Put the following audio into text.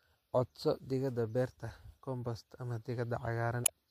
Codso digada beerta, compost, ama digada cagaaran."